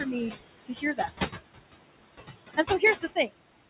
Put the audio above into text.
me to hear that from him. And so here's the thing